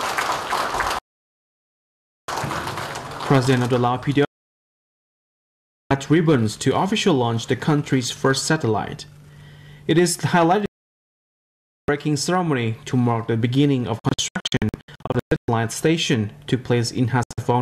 President of the Lao PDR, cut ribbons to officially launch the country's first satellite. It is highlighted groundbreaking ceremony to mark the beginning of construction of the satellite station took place in Hadxaifong